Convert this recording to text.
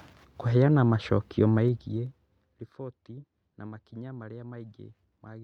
kũheana macokio megiĩ riboti na makinya marĩa mangĩ